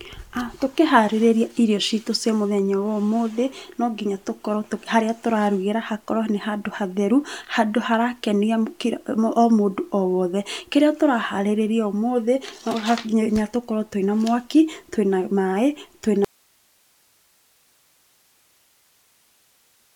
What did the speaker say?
Tũkĩharĩrĩria irio citũ cia mũthenya wa ũmũthĩ, nonginya harĩa tũrarugĩra hakorwo nĩ handũ hatheru. Handũ harakenia o mũndũ o wothe. Kĩrĩa tũraharĩrĩria ũmũthĩ, nonginya tũkorwo twĩna mwaki, twĩna maaĩ, twĩna